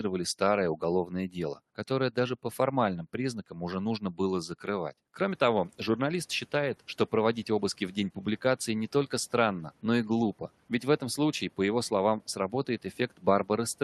старое уголовное дело, которое даже по формальным признакам уже нужно было закрывать. Кроме того, журналист считает, что проводить обыски в день публикации не только странно, но и глупо, ведь в этом случае, по его словам, сработает эффект Барбары